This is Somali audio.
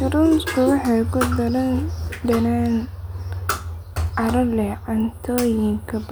Mushroomsku waxay ku daraan dhadhan carro leh cuntooyin